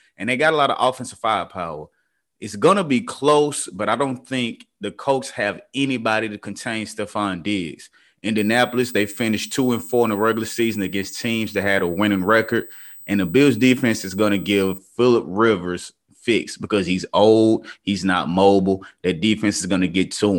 and they got a lot of offensive firepower. It's gonna be close, but I don't think the Colts have anybody to contain Stefon Diggs. Indianapolis, they finished two and four in the regular season against teams that had a winning record. And the Bills defense is gonna give Philip Rivers fix because he's old, he's not mobile. That defense is gonna get to